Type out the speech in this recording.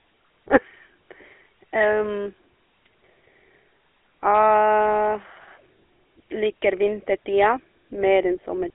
Jeg liker vintertida mer enn sommertida.